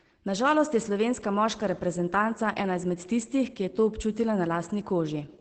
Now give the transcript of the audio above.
Na žalost je slovenska moška reprezentanca ena izmed tistih, ki je to občutila na lastni koži.